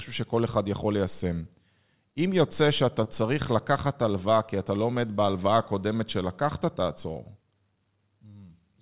חושב שכל אחד יכול ליישם. אם יוצא שאתה צריך לקחת הלוואה כי אתה לא עומד בהלוואה הקודמת שלקחת, תעצור.